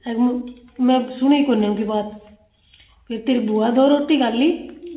मैं सुनी को नहीं की बात फिर तेरी बुआ दो रोटी खा ली